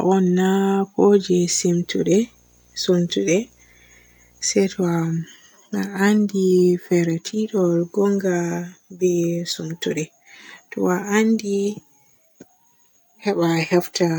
on na ko je siimtude sumtude? Se to a anndi fertiɗol goonga be sumtude. To a anndi heba a hefta